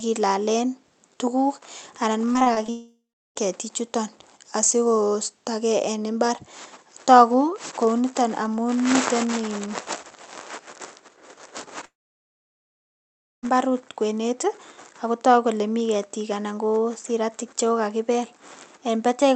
kogokilalen tuguk anan ko mara ketik chuton asikosto ke en mbar, togu kounito amun mbaret kwenet ago togu kole mi ketik anan ko siratik che kogakibel en batai